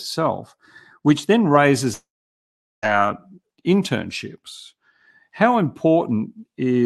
yourself, which then raises about internships. How important